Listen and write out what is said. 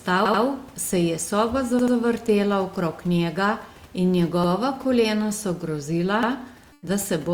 vstal, se je soba zavrtela okrog njega in njegova kolena so grozila, da se